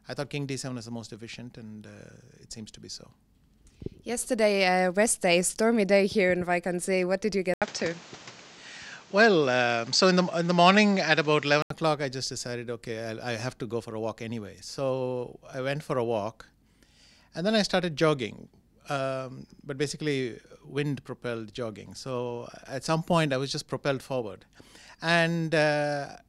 I thought king d7 is the most efficient, and uh, it seems to be so. Yesterday, uh, West Day, stormy day here in Wijk aan Zee. What did you get up to? Well, um, so in the in the morning at about eleven o'clock, I just decided, okay, i I, have to go for a walk anyway. So I went for a walk, and then I started jogging, um, but basically wind propelled jogging. So at some point, I was just propelled forward, and uh,